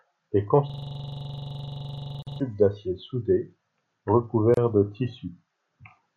est constitué tubes d'acier soudés, recouverts de tissu.